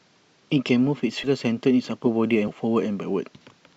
IT can move its fingers and turn its upper body and forward and backward